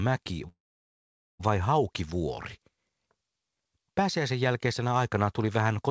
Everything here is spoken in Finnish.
mäki vai Haukivuori – pääsiäisen jälkeisenä aikana tuli vähän